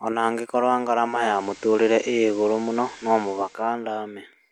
Ona angĩkorwo ngarama ya mũtũrĩre ĩ igũrũ mũno no mũhaka thame